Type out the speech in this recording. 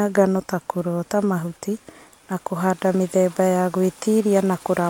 ngano ta kũrota mahuti na kũhanda mĩthemba ya gwĩtiria na